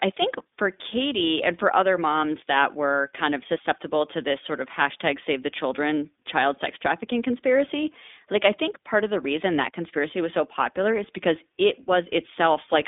I think for Katie and for other moms that were kind of susceptible to this sort of hashtag save the children child sex trafficking conspiracy, like I think part of the reason that conspiracy was so popular is because it was itself like